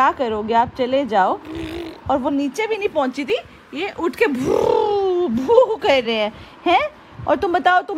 क्या करोगे आप चले जाओ और वो नीचे भी नहीं पहुंची थी ये उठ के भू भू कर रहे हैं हैं और तुम बताओ तुम